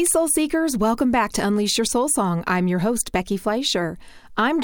Soul Seekers, welcome back to Unleash Your Soul Song. I'm your host, Becky Fleischer. I'm